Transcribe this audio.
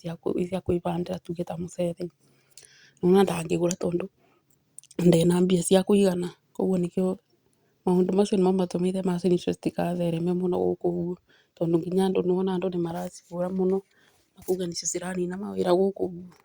cia kwĩbandĩra tũge ta mũcere, nĩ wona ndangĩgũra, tondũ ndarĩ na mbia cia kũigana. Maũndũ macio nĩmo matũmire macini icio citigathereme mũno gũkũ gwitũ, tondũ nginya andũ nĩ wona andũ nĩ mara cibũra mũno kuga nĩcio cira nina mawĩra gũkũ.